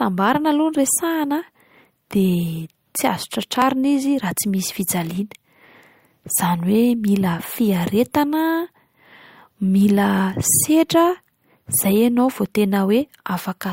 fahasambarana aloha no resahana de tsy azo tratrarina izy raha tsy misy fijaliana, izany hoe mila fiaretana, mila sedra, izay ianao vao tena hoe afaka